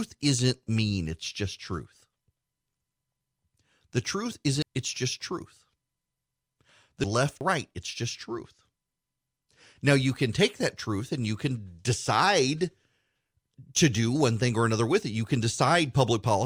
isn't mean; it's just truth. The truth isn't it's just truth. The left right; it's just truth. Now you can take that truth and you can decide to do one thing or another with it. You can decide public policy